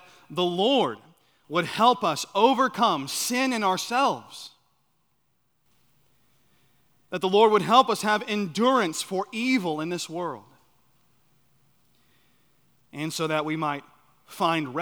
the Lord would help us overcome sin in ourselves. That the Lord would help us have endurance for evil in this world. And so that we might find